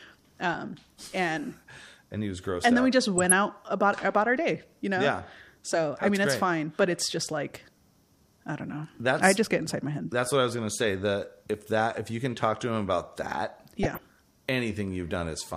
um, and and he was gross. And out. then we just went out about about our day. You know. Yeah. So that's I mean, it's fine, but it's just like I don't know. That's I just get inside my head. That's what I was gonna say. That if that if you can talk to him about that, yeah, anything you've done is